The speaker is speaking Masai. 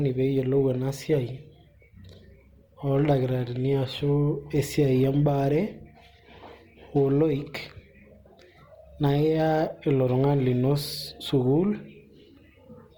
peeyiolou ena siai oldakitarini ashu esiai embaare oloik naa iya ilo tung'ani lino sukuul